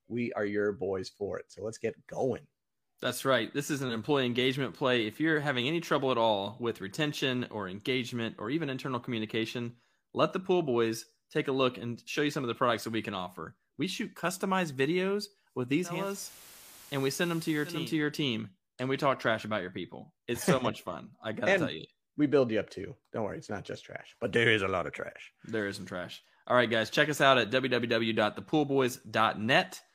We are your boys for it. So, let's get going. That's right. This is an employee engagement play. If you're having any trouble at all with retention or engagement or even internal communication, let the pool boys take a look and show you some of the products that we can offer. We shoot customized videos with these handsome fellas and we send them to your team and we talk trash about your people. It's so much fun. I got to tell you. We build you up too. Don't worry, it's not just trash, but there is a lot of trash. There is some trash. All right, guys, check us out at www.thepoolboys.net